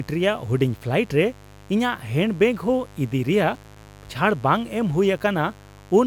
ᱨᱮᱭᱟᱜ ᱦᱩᱰᱤᱧ ᱯᱷᱞᱟᱭᱤᱴ ᱨᱮ ᱤᱧᱟᱹᱜ ᱦᱮᱱᱰ ᱵᱮᱹᱜᱮᱡ ᱦᱚᱸ ᱤᱫᱤ ᱨᱮᱭᱟᱜ ᱪᱷᱟᱹᱲ ᱵᱟᱝ ᱮᱢ ᱦᱩᱭ ᱟᱠᱟᱱᱟ